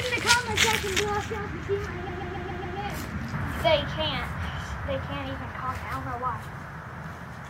They can't. They can't even comment. I don't know why.